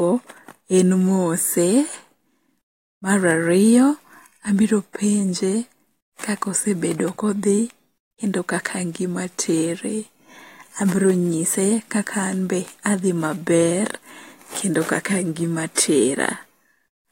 en mose, mar ariyo abiro penje kaka osebedo kodhi kendo kaka ngima tere, abronyise kaka an be adhi maber kendo kaka ngima tera.